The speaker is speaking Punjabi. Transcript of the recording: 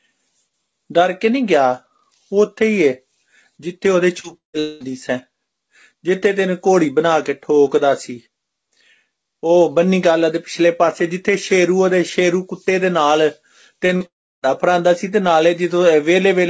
ਡਰ ਕੇ ਨਹੀਂ ਗਿਆ ਉੱਥੇ ਹੀ ਏ ਜਿੱਥੇ ਉਹਦੇ ਚੂਪੇ ਲਾਂਦੀ ਸੈਂ ਜਿੱਥੇ ਤੈਨੂੰ ਘੋੜੀ ਬਣਾ ਕੇ ਠੋਕਦਾ ਸੀ ਉਹ ਬੰਨੀ ਗੱਲ ਦੇ ਪਿਛਲੇ ਪਾਸੇ ਜਿੱਥੇ ਸ਼ੇਰੂ ਉਹਦੇ ਸ਼ੇਰੂ ਕੁੱਤੇ ਦੇ ਨਾਲ ਤੈਨੂੰ ਫਰਾਂਦਾ ਸੀ ਤੇ ਨਾਲੇ ਜਦੋਂ ਵੇਲੇ ਵੇਲੇ